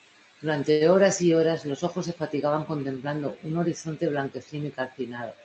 durante horas y horas, los ojos se fatigaban contemplando un horizonte blanquecino y calcinado.